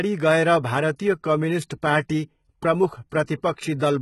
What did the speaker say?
गएर भारतीय communist party प्रमुख प्रतिपक्षी दल